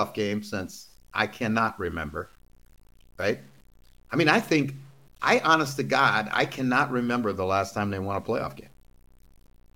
game since I cannot remember, right? I mean, I think I, honest to God, I cannot remember the last time they won a playoff game.